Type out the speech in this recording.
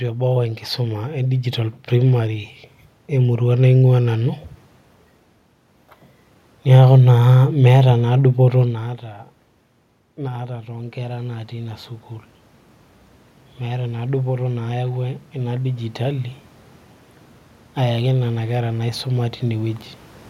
ebau enkisuma e digital primary emurua naing'ua nanu niaku naa meeta naa dupoto naata naata toonkera natii ina sukuul meeta naa dupoto nayawua ina dijitali ayaki nena kera nisuma tinewueji.